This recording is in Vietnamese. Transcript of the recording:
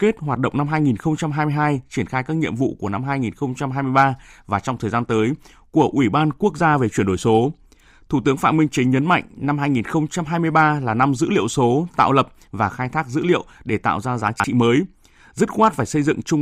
kết hoạt động năm 2022, triển khai các nhiệm vụ của năm 2023 và trong thời gian tới của Ủy ban Quốc gia về chuyển đổi số. Thủ tướng Phạm Minh Chính nhấn mạnh năm 2023 là năm dữ liệu số, tạo lập và khai thác dữ liệu để tạo ra giá trị mới. Dứt khoát phải xây dựng trung